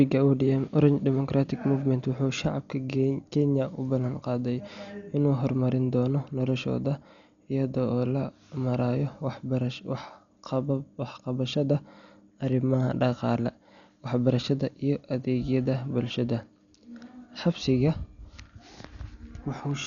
ODM Orange Democratic Movement wuxuu shacabka Kenya u ballan qaaday inuu horumarin doono noloshooda iyada oo loo marayo wax ka qabashada arrimaha dhaqaalaha, waxbarashada, iyo adeegyada bulshada. Xisbiga wuxuu